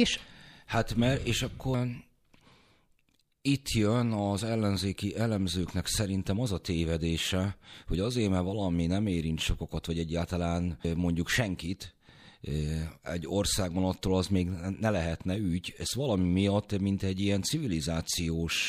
És Hát mert, és akkor itt jön az ellenzéki elemzőknek szerintem az a tévedése, hogy azért, mert valami nem érint sokokat, vagy egyáltalán mondjuk senkit, egy országban attól az még ne lehetne ügy. Ez valami miatt, mint egy ilyen civilizációs